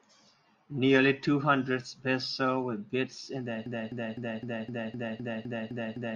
Nearly two hundred vessels were built in the